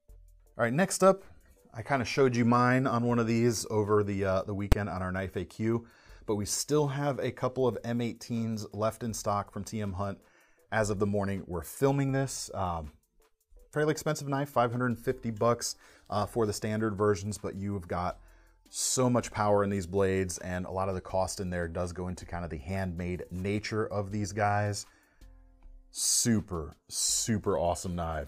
All right, next up, I kind of showed you mine on one of these over the, uh, the weekend on our knife AQ, but we still have a couple of M18s left in stock from TM Hunt as of the morning we're filming this. Um, fairly expensive knife, 550 bucks uh, for the standard versions, but you've got so much power in these blades and a lot of the cost in there does go into kind of the handmade nature of these guys. Super, super awesome knives.